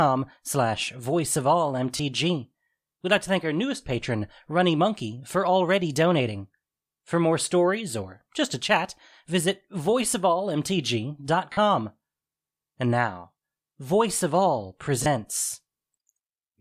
slash voiceofallmtg. We'd like to thank our newest patron, Runny Monkey, for already donating. For more stories or just a chat, visit voiceofallmtg.com. And now, Voice of All presents...